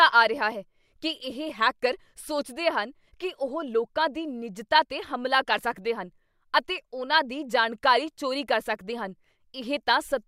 ਆ ਰਿਹਾ ਹੈ ਕੀ ਇਹ ਹੈਕਰ ਸੋਚਦੇ ਹਨ ਕੀ ਉਹ ਲੋਕਾਂ ਦੀ ਨਿੱਜਤਾ 'ਤੇ ਹਮਲਾ ਕਰ ਸਕਦੇ ਹਨ ਅਤੇ ਉਨ੍ਹਾਂ ਦੀ ਜਾਣਕਾਰੀ ਚੋਰੀ ਕਰ ਸਕਦੇ ਹਨ। ਇਹ ਤਾਂ ਸੱਤਾ